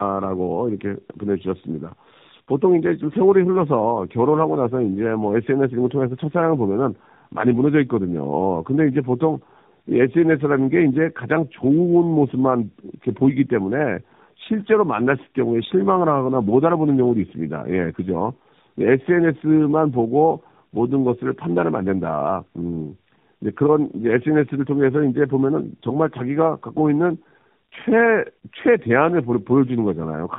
이렇게 보내주셨습니다. 보통 이제 좀 세월이 흘러서 결혼하고 나서 이제 뭐 SNS 이런 거 통해서 첫사랑을 보면은 많이 무너져 있거든요. 근데 이제 보통 SNS라는 게 이제 가장 좋은 모습만 이렇게 보이기 때문에 실제로 만났을 경우에 실망을 하거나 못 알아보는 경우도 있습니다. 예, 그죠? SNS만 보고 모든 것을 판단하면 안 된다. 음. 이제 그런 이제 SNS를 통해서 이제 보면은 정말 자기가 갖고 있는 최, 최대한을 보, 보여주는 거잖아요.